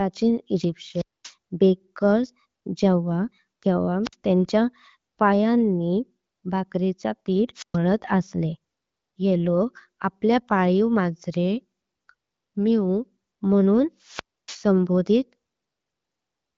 प्राचिन Egyptian. Bakers जेव्हा केव्हा तेंची पायांनी भाकरीचा पीठ मळत असले ये लोक। आपल्या पाळिव मांजरा क मिऊ म्हणून संबोधित